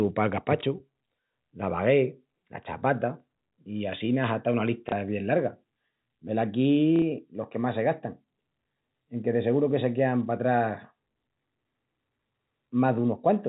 pal gaspachu, la baguette, la chapata i assina hata una lista bien larga. Velaquí los que más se gastan, enque de seguru que se quean patrás mas dunus quantus.